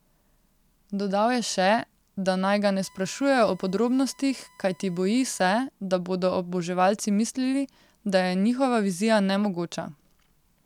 Dodal je še, da naj ga ne sprašujejo o podrobnostih, kajti boji se, da bodo oboževalci mislili, da je njihova vizija nemogoča.